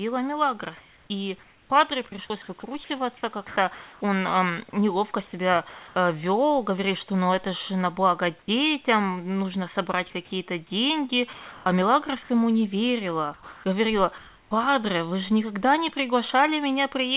Милагрос. И Падре пришлось выкручиваться, как-то он эм, неловко себя э, вел, говорил, что ну это же на благо детям, нужно собрать какие-то деньги, а Милагрос ему не верила, говорила, «Падре, вы же никогда не приглашали меня приехать